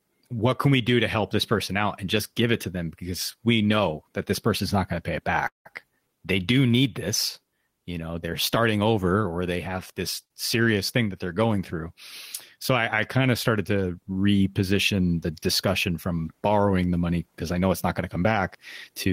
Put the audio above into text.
what can we do to help this person out and just give it to them because we know that this person is not going to pay it back. They do need this. You know, they're starting over or they have this serious thing that they're going through. So I, I kind of started to reposition the discussion from borrowing the money because I know it's not going to come back to